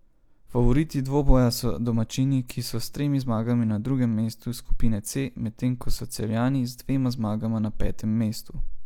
Favoriti dvoboja so domačini, ki so s tremi zmagami na drugem mestu skupine C, medtem ko so Celjani z dvema zmagama na petem mestu.